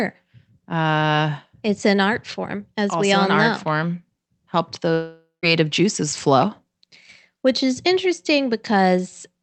Uh, it's an art form, as we all an know. Art form helped those creative juices flow which is interesting because